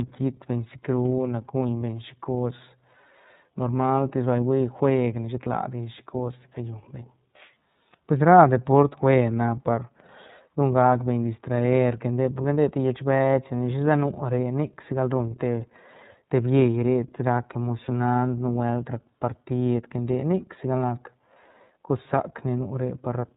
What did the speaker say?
kitt beñ sicru nac guñbeñ shicos normal tis vay hui jueg ne shet ladi shicos shicos di ca llun beñ pues ra deport buen nac par don gac beñ distraer que nde porque nde te lleich bech si ne shina nu re nic si ruñ te billei re te rac emocionant nubuelt rac partid que nde nic sigal nac cos sac ni nu re par rate